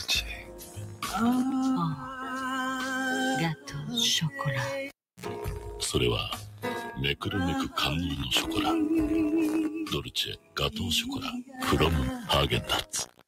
oh. g それはめくるめく感動のショコラドルチェガトーショコラフロムハーゲンダッツ